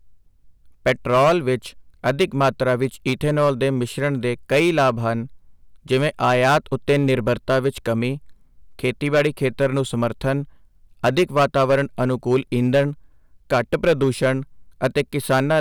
petrol ਵਿੱਚ ਅਧਿਕ ਮਾਤਰਾ ਵਿੱਚ ਇਥੇਨੋਲ ਦੇ ਮਿਸ਼ਰਣ ਦੇ ਕਈ ਲਾਭ ਹਨ, ਜਿਵੇਂ ਆਯਾਤ ਉੱਤੇ ਨਿਰਭਰਤਾ ਵਿੱਚ ਕਮੀ, ਖੇਤੀਬਾੜੀ ਖੇਤਰ ਨੂੰ ਸਮਰਥਨ, ਅਧਿਕ ਵਾਤਾਵਰਣ ਅਨੁਕੂਲ ਈਂਧਣ, ਘੱਟ ਪ੍ਰਦੂਸ਼ਣ ਅਤੇ ਕਿਸਾਨਾਂ